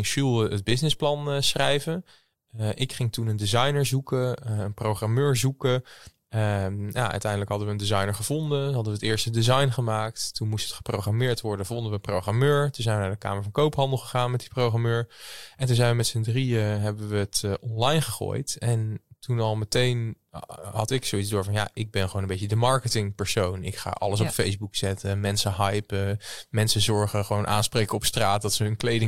Jules eh, het businessplan eh, schrijven. ik ging toen een designer zoeken, een programmeur zoeken. Ehm, ja, uiteindelijk hadden we een designer gevonden, hadden we het eerste design gemaakt. Toen moest het geprogrammeerd worden, vonden we een programmeur. Toen zijn we naar de Kamer van Koophandel gegaan met die programmeur. En toen zijn we met z'n drieën hebben we het online gegooid. En toen al meteen eh, had ik zoiets door van ja, ik ben gewoon een beetje de marketingpersoon. Ik ga alles op Facebook zetten, mensen hypen, mensen zorgen, gewoon aanspreken op straat dat ze hun kleding